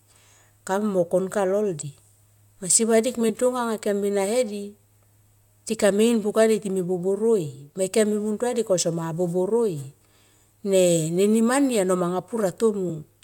kamui mo kon ka lol di masi vadik tonga nga kem me nahw di tika me in buka ni time boboroi moikem muntua di kam sama boboroi, ne nimani ano manga pur atomung